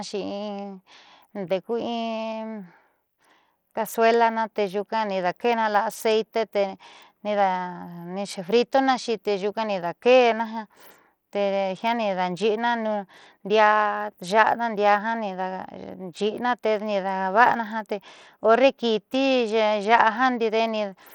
in ndeeku in cazuelana teyuuka ni daake'ena la'a aceite te nidaxe fritunaxi te nyuuka nidaake'ena ja te jiani daanxi'ina ndiaa ya'ana ndiaa jiaa ni